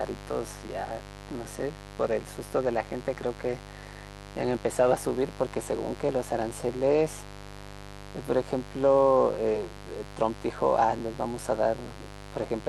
caritos, ya no sé, por el susto de la gente creo que ya han empezado a subir, porque según que los aranceles... Eh, Por ejemplo, eh, eh, Trump dijo, ah, les vamos a dar, por ejemplo,